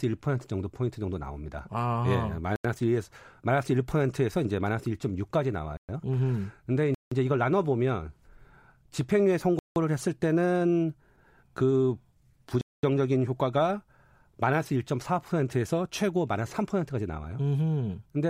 1% 정도 포인트 정도 나옵니다. 아. 예, 마이너스 1에서 마이너스 1%에서 이제 마이너스 1.6까지 나와요. 음흠. 근데 이제 이걸 나눠 보면 집행유예 선고를 했을 때는 그 부정적인 효과가 마이너스 1.4%에서 최고 마이너스 3%까지 나와요. 음흠. 근데